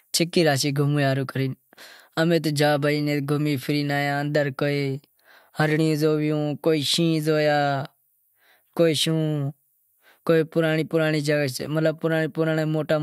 شکی راکھیو، کوئی ہرنڑی زویوں کوئی شوں کوئی پراننڑی پرانڑی